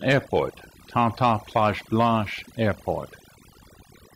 airport, Tan Tan Plage Blanche Airport.